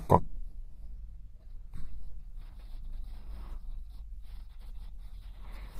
Qua-